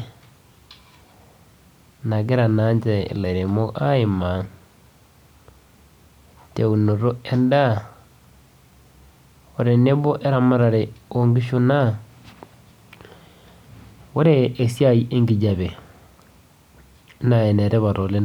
nakira naanche ilairemok aimaa teunoto endaa, otenebo eramatare oonkishu naa. Wore esiai enkijape naa enetipat oleng'